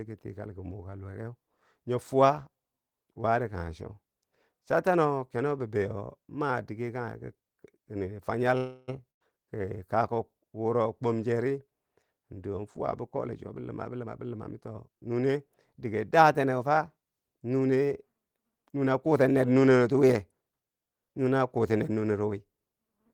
ki tikali ki muuka luwekeu nyo fuwa wari kanghe cho, cha tano keno bibeiyo maa dige kanghe ki fanyal ki kakuk wuro kwom cheri in doo fwa bi kole chwo biluma biluma biluma, mi to nune dige dateneu fa nune nune a kuten ner nunero ti wiye, nune a kuti ner nunero wii,